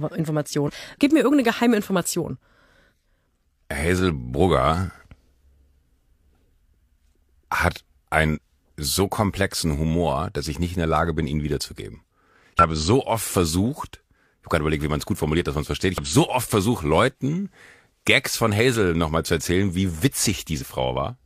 Informationen. Gib mir irgendeine geheime Information Hazel Brugger hat einen so komplexen Humor, dass ich nicht in der Lage bin, ihn wiederzugeben. Ich habe so oft versucht, ich habe gerade überlegt, wie man es gut formuliert, dass man es versteht, ich habe so oft versucht, Leuten Gags von Hazel nochmal zu erzählen, wie witzig diese Frau war